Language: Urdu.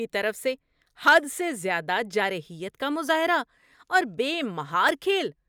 طرف سے حد سے زیادہ جارحیت کا مظاہرہ اور بے مہار کھیل